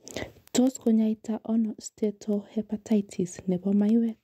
Tos kinyaita ono steatohepatitis nebo maiwek